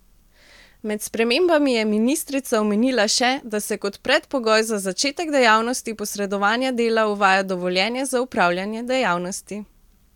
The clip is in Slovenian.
Med spremembami je ministrica omenila še, da se kot predpogoj za začetek dejavnosti posredovanja dela uvaja dovoljenje za opravljanje dejavnosti.